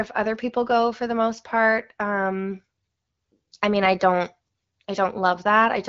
if other people go for the most part. Um, I mean, I don't, I don't love that. I